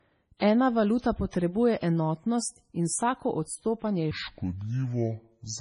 Ena valuta potrebuje enotnost in vsako odstopanje je škodljivo